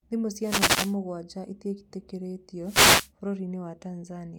Thimũ cia Nota mũgwanja itietekĩrĩtio bũrũri wa Tanzania